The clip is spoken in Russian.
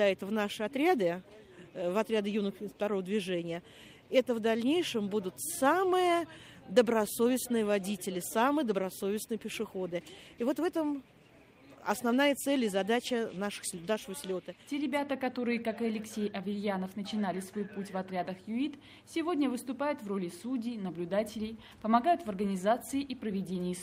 в наши отряды, Э, в отряды юных второго движения, это в дальнейшем будут самые добросовестные водители, самые добросовестные пешеходы. И вот в этом основная цель и задача наших, нашего слета. Те ребята, которые, как и Алексей Аверьянов, начинали свой путь в отрядах ЮИД, сегодня выступают в роли судей, наблюдателей, помогают в организации и проведении